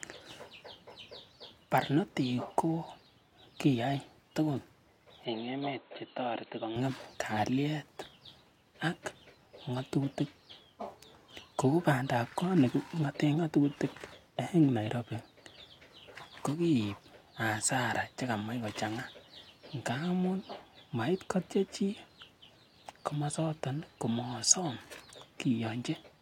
Barnotik ko kiyai tugun en emet ch etoreti kong'em kalyet ak ng'atutik kou bandap kot ne king'oten ng'atutik en Nairobi kokiib hasara chekamach kochang'a ngamun ma ibkotyech chi komasoton komosom kiyonchi.